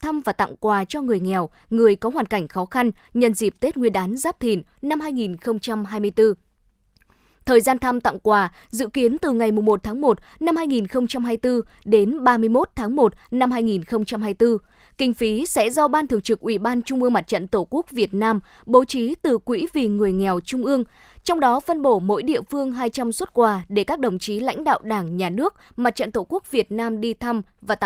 thăm và tặng quà cho người nghèo, người có hoàn cảnh khó khăn nhân dịp Tết Nguyên đán Giáp Thìn năm 2024. Thời gian thăm tặng quà dự kiến từ ngày 1 tháng 1 năm 2024 đến 31 tháng 1 năm 2024 Kinh phí sẽ do Ban Thường trực Ủy ban Trung ương Mặt trận Tổ quốc Việt Nam bố trí từ Quỹ vì người nghèo Trung ương, trong đó phân bổ mỗi địa phương 200 xuất quà để các đồng chí lãnh đạo Đảng, Nhà nước, Mặt trận Tổ quốc Việt Nam đi thăm và tặng